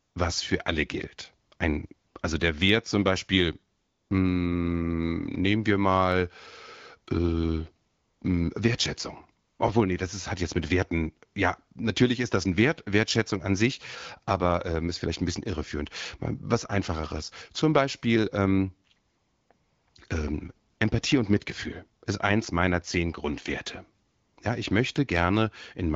was für alle gilt. Ein, also der Wert zum Beispiel, mh, hm, nehmen wir mal äh, mh, hm, Wertschätzung. Obwohl, nee, das ist, hat jetzt mit Werten, ja, natürlich ist das ein Wert, Wertschätzung an sich, aber ähm, ist vielleicht ein bisschen irreführend. Mal was einfacheres. Zum Beispiel ähm, ähm, Empathie und Mitgefühl ist eins meiner zehn Grundwerte. Ja, ich möchte gerne in